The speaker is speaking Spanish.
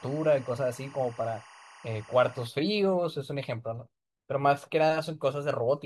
temperatura y cosas así como para eh, cuartos fríos, es un ejemplo, ¿no? Pero más que nada son cosas de robótica,